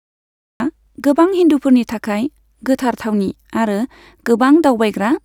गोबां हिन्दुफोरनि थाखाय गोथार थावनि आरो गोबां दावबायग्रा